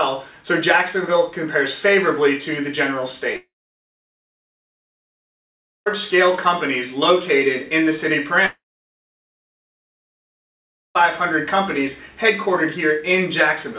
well, so Jacksonville compares favorably to the general state. large-scale companies located in the city parameters. 500 companies headquartered here in Jacksonville.